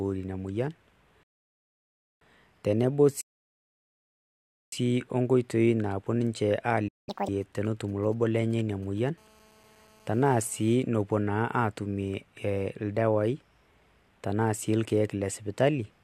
aiboorie ina moyian tenebo sii o nkoitoi naapuo ninche alikiorie tenetum obo lenche ina moyian. Tenaa sii nopuo aatumie ildawai tenaa sii ilkiek le sipitali